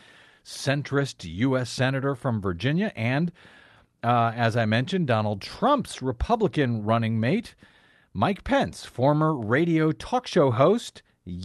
centrist U.S. Senator from Virginia, and, uh, as I mentioned, Donald Trump's Republican running mate, Mike Pence, former radio talk show host,